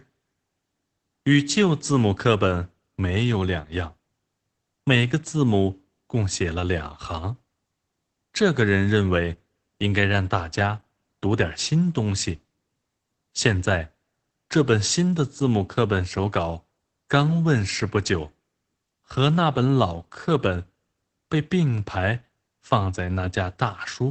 与旧字母课本没有两样。每个字母共写了两行。这个人认为应该让大家读点新东西。现在这本新的字母课本手稿。刚问世不久，和那本老课本被并排放在那架大书